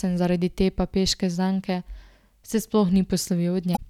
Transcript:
zaradi te papeške zanke, se sploh ni poslovil od